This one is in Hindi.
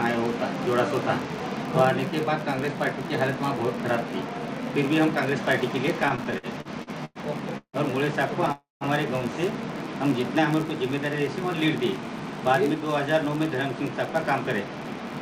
आया होता जोड़ा सोता तो आने के बाद कांग्रेस पार्टी की हालत वहाँ बहुत ख़राब थी फिर भी हम कांग्रेस पार्टी के लिए काम करें और मोड़े साहब को हमारे गाँव से हम जितना हमारे को जिम्मेदारी दे और लीड दी बाद में 2009 में धर्म सिंह साहब का काम करें